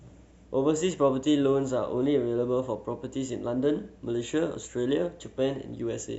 overseas property loans are only available for properties in London Malaysia Australia Japan and U S A